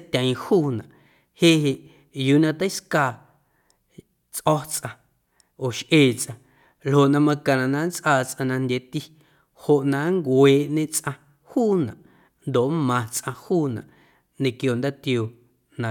nntseityeeⁿ juunaꞌ jeꞌ jeꞌ yuu na teiscaa tsꞌo̱ tsꞌaⁿ oo xꞌee tsꞌaⁿ ljoꞌ na macaⁿnaꞌ na nntsꞌaa tsꞌaⁿ najndyeeti joꞌ na nncueeꞌñe tsꞌaⁿ juunaꞌ ndoꞌ nmaⁿ tsꞌaⁿ juunaꞌ ñequio daatioo na